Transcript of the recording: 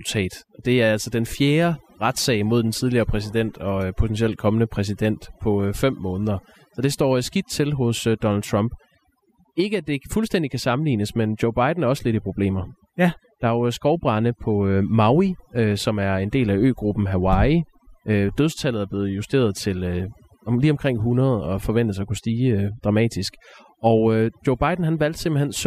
valgresultat. Det er altså den fjerde retssag mod den tidligere præsident og potentielt kommende præsident på fem måneder. Så det står skidt til hos Donald Trump. Ikke at det fuldstændig kan sammenlignes, men Joe Biden er også lidt i problemer. Ja. Der er jo skovbrænde på Maui, som er en del af øgruppen Hawaii. Øh, dødstallet er blevet justeret til øh, om, lige omkring 100 og forventes at kunne stige øh, dramatisk. Og øh, Joe Biden han valgte simpelthen